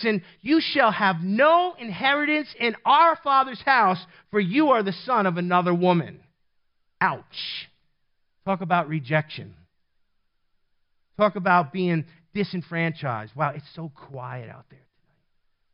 Listen, you shall have no inheritance in our father's house, for you are the son of another woman. Ouch. Talk about rejection. Talk about being disenfranchised. Wow, it's so quiet out there tonight.